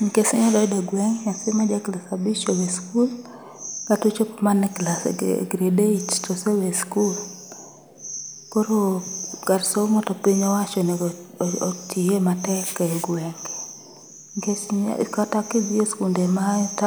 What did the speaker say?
nikech inyalo yudo gweng' nyathi ma ja klas abich owe skul katochop mana e klas, grade eight tosewe skul. Koro kar somo to piny owacho onego otiye matek e gwenge. Nikech kata kidhi e skunde ma e ta,